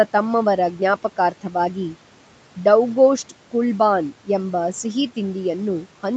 ತಮ್ಮವರ ಜ್ಞಾಪಕಾರ್ಥವಾಗಿ ಡವ್ಗೋಷ್ಟ್ ಕುಲ್ಬಾನ್ ಎಂಬ ಸಿಹಿ ತಿಂಡಿಯನ್ನು